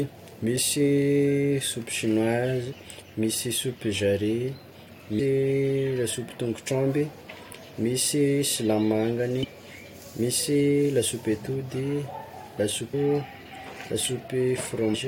mùisy soupe chinoise, misy soupe jarret, misy lasopy tôngotr'omby, misy silamangany, misy lasopy atody, lasopy lasopy fromagy